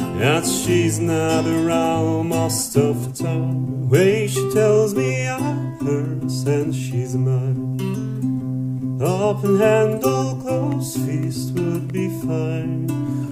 that she's not around most of the time Way she tells me I'm hers and she's mine Open handle, close feast would be fine.